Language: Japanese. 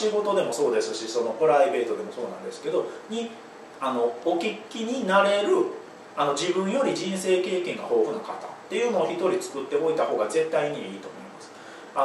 仕事でもそうですしそのプライベートでもそうなんですけどにあのお聞きになれるあの自分より人生経験が豊富な方っていうのを一人作っておいた方が絶対にいいと思います。あ